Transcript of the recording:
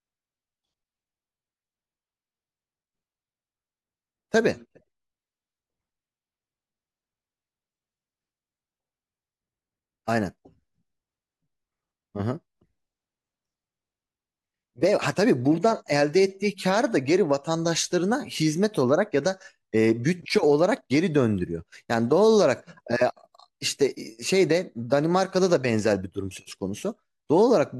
Tabii. Aynen. Aha. Ve ha, tabii buradan elde ettiği karı da geri vatandaşlarına hizmet olarak ya da e, bütçe olarak geri döndürüyor. Yani doğal olarak e, işte şeyde Danimarka'da da benzer bir durum söz konusu. Doğal olarak